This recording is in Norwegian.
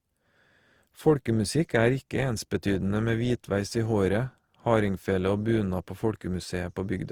Folkemusikk er ikke ensbetydende med hvitveis i håret , hardingfele og bunad på folkemuseet på Bygdø.